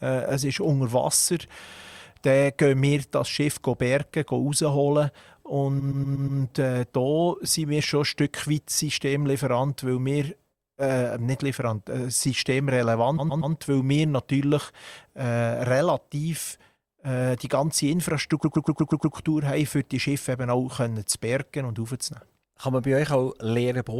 äh, es ist unter Wasser, dann gehen wir das Schiff bergen, rausholen und äh, da sind wir schon ein Stück weit Systemlieferant, weil wir äh, nicht Lieferant, äh, systemrelevant, weil wir natürlich äh, relativ äh, die ganze Infrastruktur haben, für die Schiffe eben auch können zu bergen und aufzunehmen. Kann man bei euch auch leere Boot